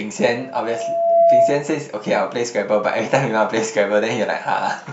Bing-Xian obvious Bing-Xian says okay I'll play scrabble but every time we want to play scrabble then he like !huh!